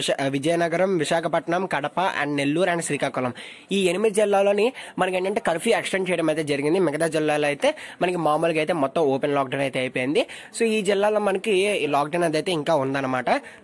Vizianagaram Visakhapatnam Kadapa and Nellore and Srikakulam ఈ ఎనిమిది జిల్లాలోని మనకి ఏంటంటే కర్ఫ్యూ ఎక్స్టెండ్ చేయడం అయితే జరిగింది మిగతా జిల్లాలో అయితే మనకి మామూలుగా అయితే మొత్తం ఓపెన్ లాక్డౌన్ అయితే అయిపోయింది సో ఈ జిల్లాలో మనకి లాక్డౌన్ అనేది అయితే ఇంకా ఉందన్నమాట